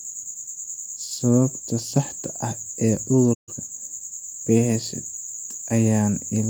Sababta saxda ah ee cudurka Behcet ayaan